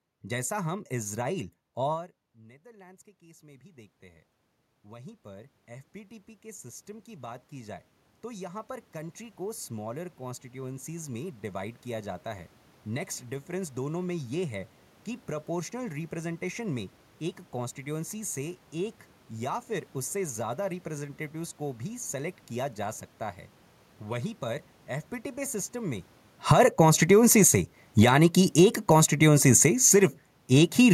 जैसा हम इसराइल और नेदरलैंड्स के केस में भी देखते हैं वहीं पर एफ के सिस्टम की बात की जाए तो यहां पर कंट्री को स्मॉलर कॉन्स्टिट्यूएंसीज में डिवाइड किया जाता है नेक्स्ट डिफरेंस दोनों में यह है कि प्रपोर्शनल रिप्रेजेंटेशन में एक कॉन्स्टिट्यूएंसी से एक या फिर उससे ज्यादा रिप्रेजेंटेटिव्स को भी सेलेक्ट किया जा सकता है वहीं पर एफ सिस्टम में हर कॉन्स्टिट्यूएंसी से यानी कि एक कॉन्स्टिट्यूएंसी से सिर्फ एक ही